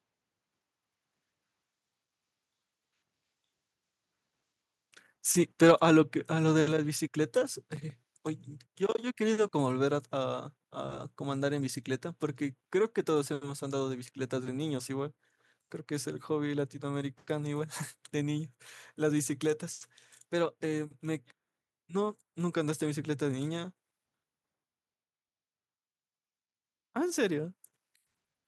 Sí, pero a lo que, a lo de las bicicletas, eh, oye, yo, yo he querido como volver a, a, a como andar en bicicleta, porque creo que todos hemos andado de bicicletas de niños igual. Creo que es el hobby latinoamericano igual, de niños, las bicicletas. Pero eh, me, no, nunca andaste en bicicleta de niña. Ah, ¿en serio?